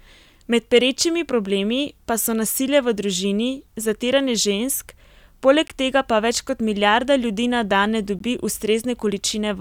Med perečimi problemi pa so nasilje v družini, zatiranje žensk, poleg tega pa več kot milijarda ljudi na dan ne dobi ustrezne količine